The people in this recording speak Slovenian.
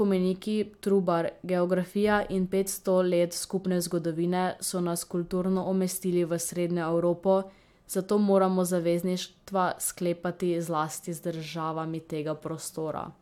spomeniki, Trubar, geografija in petsto let skupne zgodovine so nas kulturno umestili v Srednjo Evropo, zato moramo zavezništva sklepati zlasti z državami tega prostora.